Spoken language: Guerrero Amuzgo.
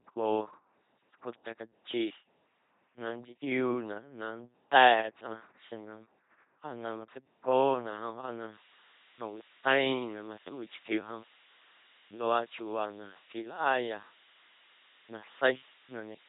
tsco ta̱cachi na nntꞌiuunaꞌ na nnda̱a̱ꞌ tsꞌaⁿ xeⁿ na aa matseiconaꞌ jom aa na mawiꞌteeiⁿꞌ na matꞌuii chquio jom luaaꞌ chiuuwaa na quilꞌaayâ nasei na